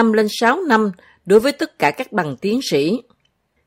năm lên 6 năm đối với tất cả các bằng tiến sĩ.